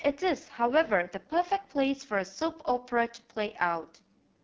it is however the perfect place for a soap opera to play out